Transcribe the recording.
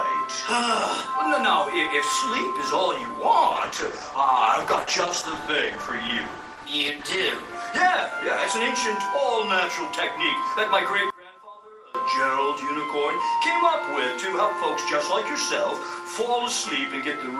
well, no, no, if sleep is all you want, uh, I've got just the thing for you. You do? Yeah, yeah, it's an ancient all-natural technique that my great-grandfather, a Gerald Unicorn, came up with to help folks just like yourself fall asleep and get the